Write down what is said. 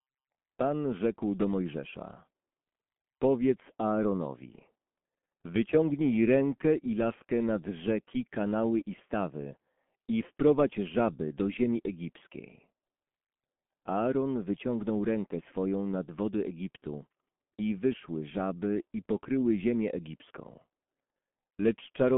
Pan rzekł do Mojżesza: Powiedz Aaronowi: Wyciągnij rękę i laskę nad rzeki, kanały i stawy, i wprowadź żaby do ziemi egipskiej. Aaron wyciągnął rękę swoją nad wody Egiptu, i wyszły żaby i pokryły ziemię egipską. Lecz